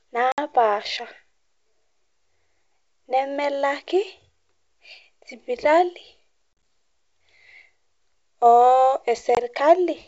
napasha nemelaki sipitali osirkali